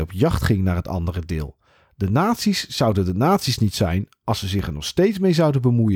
op jacht ging naar het andere deel. De naties zouden de naties niet zijn als ze zich er nog steeds mee zouden bemoeien.